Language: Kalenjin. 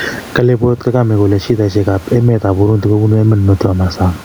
Kale boyot Kagame kole shidaishek ap emet ap Burundi kobunu emet notok ama sang